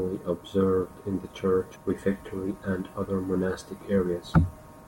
observed in the church, refectory and other monastic areas.